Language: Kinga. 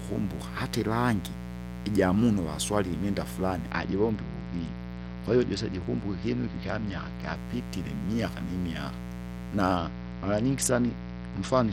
wakukumbuka hata irangi, ijamunu vaswalile imwenda flani ajivombi uvuvuv, kwahiyo jise jikumbuke ikyinu ikyo kyamiaka gyapitire miaka nimiaka. Na maranyingi sani! mfano